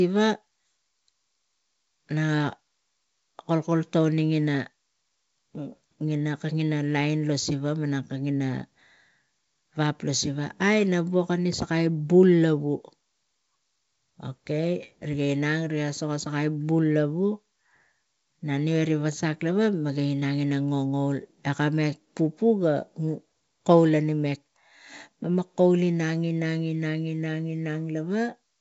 siva naga kulkul taim na kag ina lain lo siva malang rig vap lo siva aino vukani sakai buai lavu okay riga inang riga suka sakai vua lavu naniu e ri vasak mega inang. Inang e ka pupu ga kaul eni mek mema kaul inang, inang, inang, inang, inang lava